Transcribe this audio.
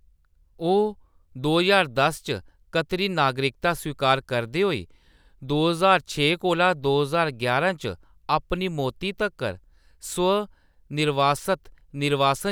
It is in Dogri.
ओह्‌‌ दो ज्हार दस च कतरी नागरिकता स्वीकार करदे होई दो ज्हार छे कोला दो ज्हार यारां च अपनी मौती तक्कर स्व-निर्वासत निर्वासन